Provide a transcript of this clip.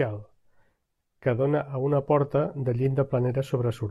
que dóna a una porta de llinda planera sobresortida.